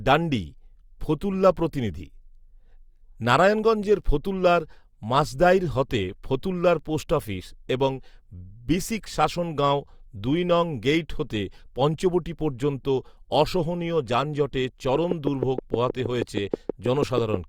ডান্ডি, ফতুল্লা প্রতিনিধি, নারায়ণগঞ্জের ফতুল্লার মাসদাইর হতে ফতুল্লার পোষ্ট অফিস এবং বিসিক শাসন গাঁও দুই নং গেট হতে পঞ্চবটি পযর্ন্ত অসহনীয় যানজটে চরম দুর্ভোগ পোহাতে হয়েছে জনসাধারণকে